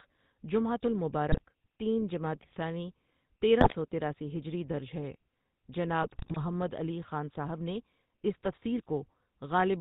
جمعۃ المبارک تین، جمادی الثانی، تیرہ سوتراسی ہجری درج ہے جناب محمدعلی خان صاحبؒ نےاس تفسیرکوغالباً